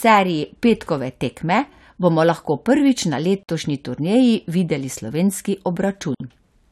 seriji petkove tekme bomo lahko prvič na letošnji turneji videli slovenski obračun.